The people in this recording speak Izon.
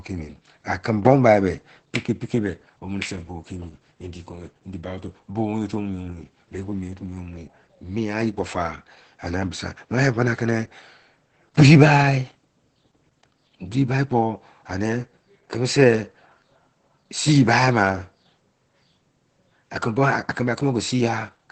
tce tceme bo bai bah pei-ko beh keme sei bo tce mi ye mieye kpo ta why bene tceme pai ten bi di-bi kpo eme sei si-bai ma-tcene kpo si ya